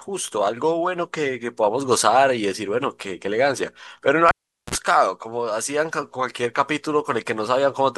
justo, algo bueno que, que podamos gozar y decir, bueno, qué, qué elegancia. Pero no rebuscado, como hacían ca- cualquier capítulo con el que no sabían cómo